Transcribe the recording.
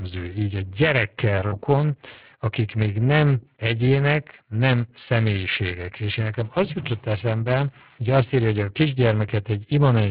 Így a gyerekkel rokon, akik még nem egyének, nem személyiségek. És nekem az jutott eszembe, hogy azt írja, hogy a kisgyermeket egy imanens